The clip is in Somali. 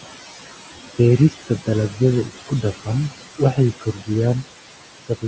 Beerista dalagyada isku dhafan waxay kordhiyaan